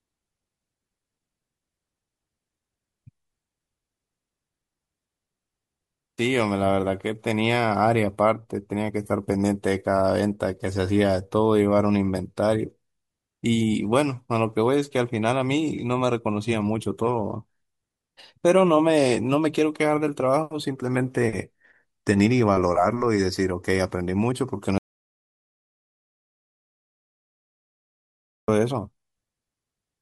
Sí, hombre, la verdad que tenía área aparte, tenía que estar pendiente de cada venta que se hacía, de todo, llevar un inventario. Y bueno, a lo que voy es que al final a mí no me reconocía mucho todo. pero no me, no me quiero quejar del trabajo, simplemente tener y valorarlo y decir, ok, aprendí mucho, porque de eso?